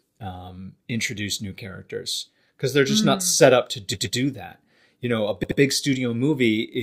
um, introduce new characters because they're just mm. not set up to do that you know a big studio movie